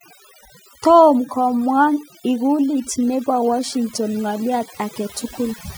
Tom komong ikulut nebo Washington ng'alyo age tugul